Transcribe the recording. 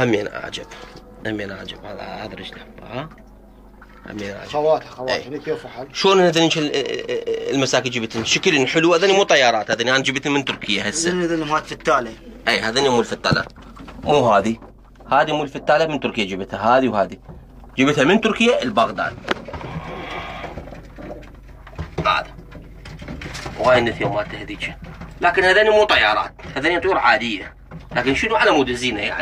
همين اعجب همين اعجب هذا هذا رجله ها آه. خواتها خواتها إيه. كيف حال؟ شلون هذني المساكن جبتن شكل حلو هذني مو طيارات هذني انا جبتن من تركيا هسه هذني مال فتاله اي هذني مو الفتاله مو هذه هذه مو الفتاله من تركيا جبتها هذه وهذه جبتها من تركيا لبغداد هذا وين الثياب مالته هذيك لكن هذني مو طيارات هذني طيور عاديه لكن شنو على مود الزينه يعني